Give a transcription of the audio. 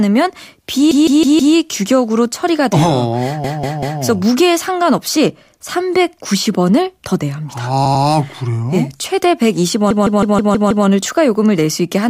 않으면 비규격으로 처리가 돼요. 어 그래서 무게에 상관없이 390원을 더 내야 합니다. 아, 그래요? 네, 최대 120원을 추가 요금을 낼 수 있게